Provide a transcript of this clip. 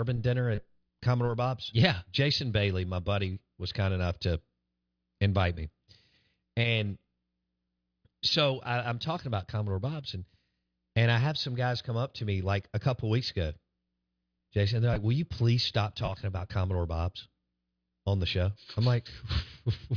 bourbon dinner at Commodore Bob's? Yeah. Jason Bailey, my buddy, was kind enough to invite me. And so I, am talking about Commodore Bob's and and I have some guys come up to me like a couple weeks ago, Jason. They're like, "Will you please stop talking about Commodore Bob's on the show?" I'm like,